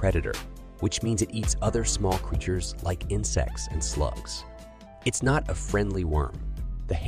predator, which means it eats other small creatures like insects and slugs. It's not a friendly worm. The